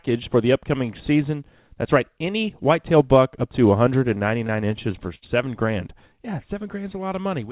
package for the upcoming season. That's right, any whitetail buck up to 199 inches for seven grand. Yeah, seven grand's a lot of money. We all know